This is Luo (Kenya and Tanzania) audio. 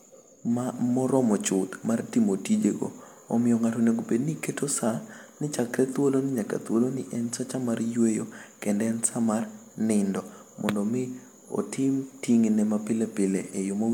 ma oromo chuth mar timo tije go omiyo ngato onego bed ni keto saa ni chakre thuolo ni nyaka thuolo ni en sacha mar yueyo kendo en sacha ma nindo mondo o mi oting ting ne ma pile ka pile e yo ma